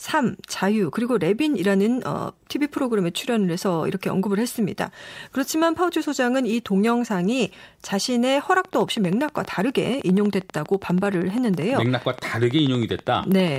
3. 자유 그리고 레빈이라는 어, TV 프로그램에 출연을 해서 이렇게 언급을 했습니다. 그렇지만 파우치 소장은 이 동영상이 자신의 허락도 없이 맥락과 다르게 인용됐다고 반발을 했는데요. 맥락과 다르게 인용이 됐다. 네,